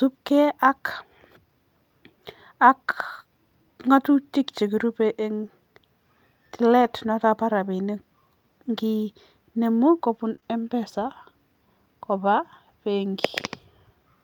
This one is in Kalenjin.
kosubegei ako ngatutik chekirube en toilet noton Bo rabinik nginemu kobun mpesa Koba benkit